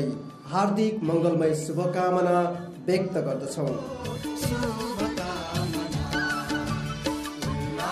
हार्दिक मङ्गलमय शुभकामना व्यक्त गर्दछौँ